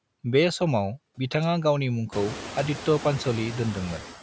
बे समाव बिथाङा गावनि मुंखौ आदित्य पंचोली दोनदोंमोन।